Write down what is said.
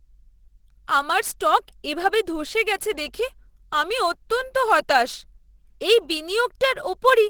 আমার স্টক এভাবে ধ্বসে গেছে দেখে আমি অত্যন্ত হতাশ। এই বিনিয়োগটার ওপরই